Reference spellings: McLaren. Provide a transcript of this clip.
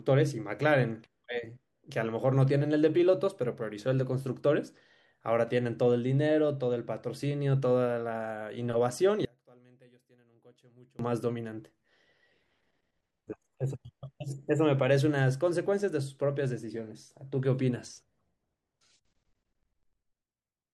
constructores, y McLaren, eh, que a lo mejor no tienen el de pilotos, pero priorizó el de constructores. Ahora tienen todo el dinero, todo el patrocinio, toda la innovación y actualmente ellos tienen un coche mucho más dominante. Eso, eso me parece unas consecuencias de sus propias decisiones. ¿Tú qué opinas?